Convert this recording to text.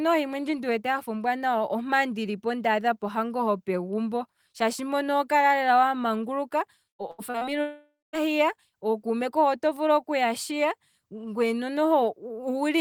noho himwe ndji ndi wete hafa ombwaanawa. ondji ndili ndaadhapo, ohango hopegumbo, shaashi mpono oho kala lela wu lipo wa manguluka, ofamily hiya, ookuume kohe oto vulu okuya shiya, ngweye no noho owuli